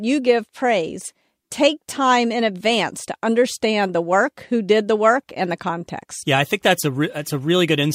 you give praise, take time in advance to understand the work, who did the work, and the context. Yeah, I think that's a re- that's a really good